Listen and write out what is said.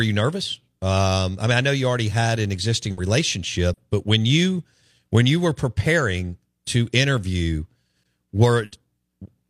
you nervous? Um, I mean, I know you already had an existing relationship, but when you when you were preparing to interview, were it,